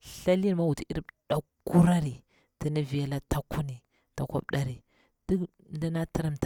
thalin migwuti irip ɗakkurari ting ɗivi la taku ni takwap ɗari duk mdina tiram ta